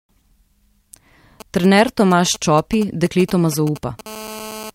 Trener Tomaž Čopi dekletoma zaupa.